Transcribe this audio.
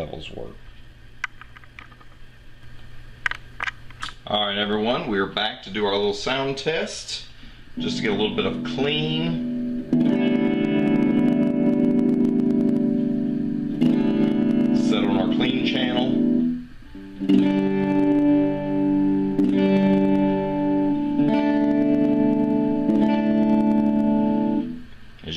levels work. Alright everyone, we're back to do our little sound test just to get a little bit of clean As